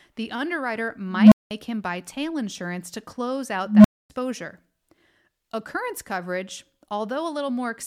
the underwriter might make him buy tail insurance to close out exposure. Occurrence coverage, although a little more